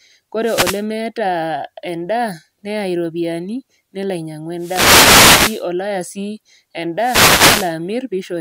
ore olemeeta endaa neya iropiani nelo ainyang'u endaa, netii olaya sii endaa nelo amir pee eishoori